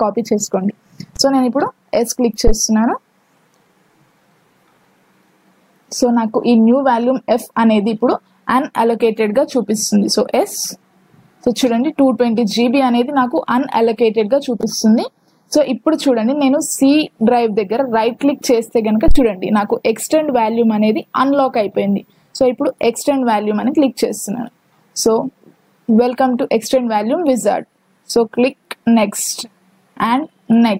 copy చేసుకోండి so నేను ఇప్పుడు ఎస్ క్లిక్ చేస్తున్నాను సో నాకు ఈ న్యూ వాల్యూమ్ ఎఫ్ అనేది ఇప్పుడు అన్అలొకేటెడ్గా చూపిస్తుంది సో ఎస్ సో చూడండి టూ ట్వంటీ జీబీ అనేది నాకు అన్అలొకేటెడ్గా చూపిస్తుంది సో ఇప్పుడు చూడండి నేను సి డ్రైవ్ దగ్గర రైట్ క్లిక్ చేస్తే కనుక చూడండి నాకు ఎక్స్టెండ్ వాల్యూమ్ అనేది అన్లాక్ అయిపోయింది సో ఇప్పుడు ఎక్స్టెండ్ వాల్యూమ్ అని క్లిక్ చేస్తున్నాను so welcome to extend volume wizard so click next and